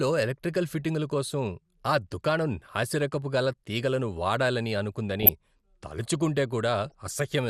Electrical ఫిట్టింగుల కోసం ఆ దుకాణం నాసిరకపు గల తీగలను వాడాలని అనుకుందని తలుచుకుంటే కూడా అసహ్యమేస్తుంది.